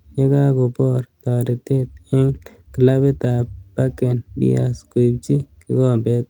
yekakobor taretet eng clabit ab Bakken Bears koipchi gigombet